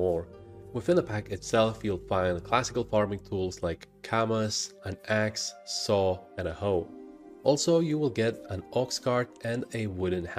more. Within the pack itself, you'll find classical farming tools like kamas, an axe, saw, and a hoe. Also, you will get an ox cart and a wooden